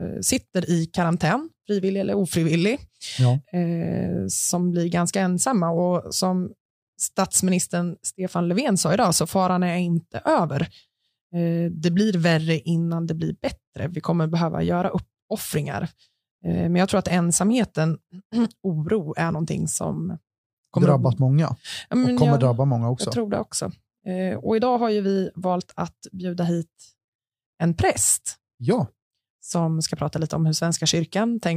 eh, sitter i karantän, frivillig eller ofrivillig, ja. Eh, som blir ganska ensamma. Och som statsministern Stefan Löfven sa idag, så faran är inte över. Eh, det blir värre innan det blir bättre. Vi kommer behöva göra uppoffringar. Men jag tror att ensamheten, oro, är någonting som kommer drabbat många. Ja, och kommer jag, drabba många också. Jag tror det också. Och idag har ju vi valt att bjuda hit en präst. Ja. Som ska prata lite om hur Svenska kyrkan tänker